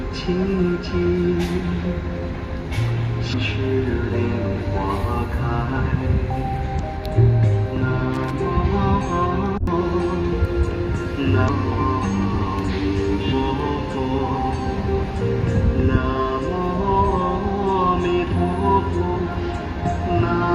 清净心莲花开。南无阿